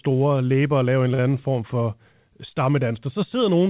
store læber og laver en eller anden form for stammedans. Der så sidder nogen